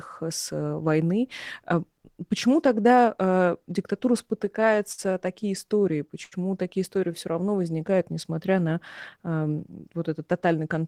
с э, войны. А Почему тогда э, диктатура спотыкается такие истории? Почему такие истории все равно возникают, несмотря на э, вот этот тотальный